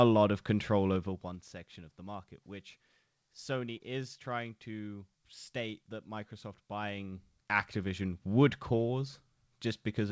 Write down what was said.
lot of control over one section of the market, which Sony is trying to state that Microsoft buying Activision would cause just because